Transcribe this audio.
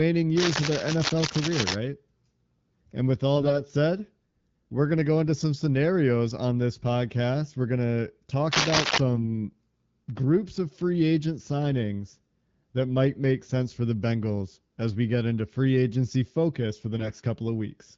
waning years of their NFL career, right? And with all that said, we're going to go into some scenarios on this podcast. We're going to talk about some groups of free agent signings that might make sense for the Bengals as we get into free agency focus for the next couple of weeks.